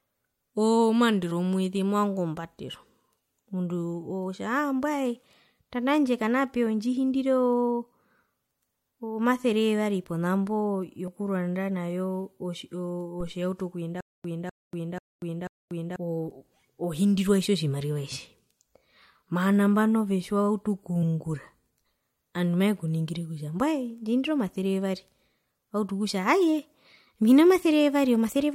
oo maandero womweze movanga ombatero omundu otja mbwae tanda wandje kana peya ondjihire oo omasere yevari ponambo yokuronda nayo o otjihauto okuyenda o o ohindirwa itjo tjimariva tji mara nambano ove tjiwautu okungura andu mavekuningire kutja tuhindira otjimariva ove wautu okutja aaye hina masere yevari omasere